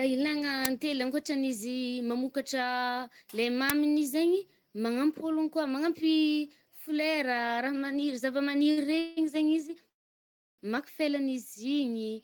Raha ilàgna antely ankôatran’izy ih mamokatra ah le maminy zaigny ih, magnampy ôlogno kôa. Magnampy ih flera ah, raha maniry-zava-magniry regny zaigny izy, maka felagn’izigny ih.